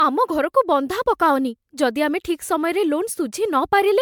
ଆମ ଘରକୁ ବନ୍ଧା ପକାଅନି । ଯଦି ଆମେ ଠିକ୍ ସମୟରେ ଲୋନ୍ ଶୁଝିନପାରିଲେ?